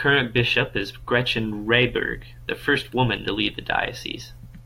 current bishop is Gretchen Rehberg, the first woman to lead the Diocese.